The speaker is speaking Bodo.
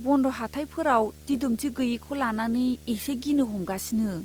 बन्ड हाथाइफोराव दिदोमथि गैयैखौ लानानै एसे गिनो हमगासिनो।